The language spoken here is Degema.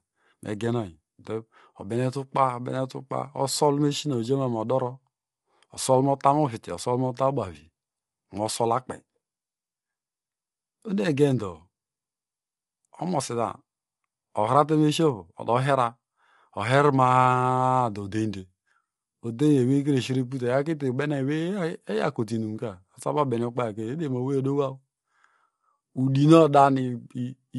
megenoy obenetukpa obentukpa osolmeshina ojama odoro osolmotanu ubavi, osolmotanu uviti mosola kpey ohonegendo omosina ohratemeshiovu odoheraw there ma- a dọ odeynde odenyo ewekre eshrete pute eyakwe ubene eweyo eyakotuirumka asabomobene ukpayo kpey ederimamu oweyo odowaw udinodanyo